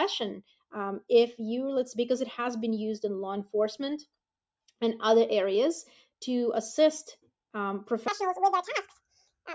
profession. Um, if you, let's, because it has been used in law enforcement and other areas to assist um, professionals with their tasks. Um,